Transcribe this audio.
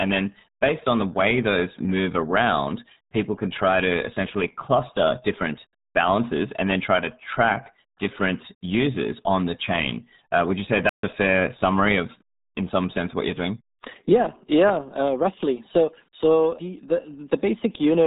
and then based on the way those move around people can try to essentially cluster different balances and then try to track different users on the chain uh, would you say that's a fair summary of in some sense what you're doing yeah, yeah, uh, roughly. So, so the, the, the basic unit